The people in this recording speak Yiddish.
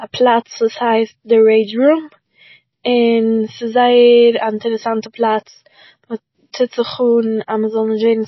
א פלאץ וואס הייסט "די רעידזשרו" און ס'איז זייער א אינטערעסאנטע פלאץ וואס טוהט זיך אן אז מ'זאל נישט זעהן